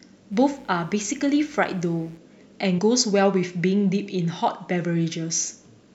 both are basically fried dough and goes well with being dipped in hot beverages